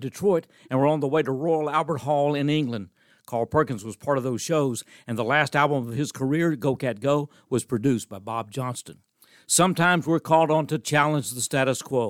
Detroit and were on the way to Royal Albert Hall in England. Carl Perkins was part of those shows, and the last album of his career, Go Cat Go, was produced by Bob Johnston. Sometimes we're called on to challenge the status quo,